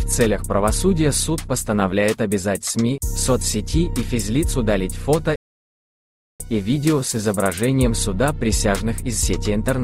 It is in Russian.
в целях правосудия суд постановляет обязать СМИ, соцсети и физлиц удалить фото и видео с изображением суда присяжных из сети интернет.